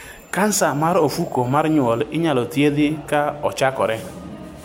Kansa mar ofuko mar nyuol inyalo thiedhi ka ochakore.